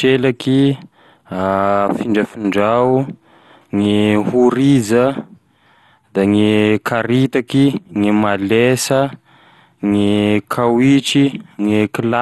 batrelaky afindrafindrao, gne horiza, da gne karitaky, gne malesa, gne kawitry, gne